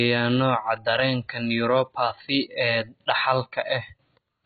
nooca dareenka neuropathy ee dhaxalka ah?